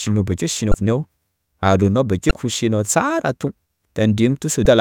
asinao, bakeo asinao anatinao, arohinao bakeo kosehinao tsara to, tandremo to sao rota